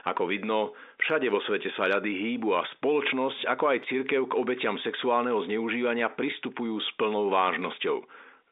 Ako vidno, všade vo svete sa ľady hýbu a spoločnosť, ako aj cirkev k obetiam sexuálneho zneužívania pristupujú s plnou vážnosťou.